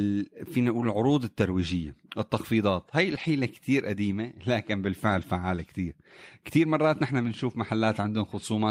فينا نقول العروض الترويجية التخفيضات هاي الحيلة كتير قديمة لكن بالفعل فعالة كتير كتير مرات نحن بنشوف محلات عندهم خصومات